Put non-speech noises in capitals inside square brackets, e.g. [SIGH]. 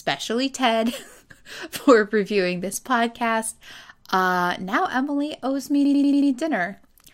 especially Ted, [LAUGHS] for reviewing this podcast. Uh, now Emily owes me dinner,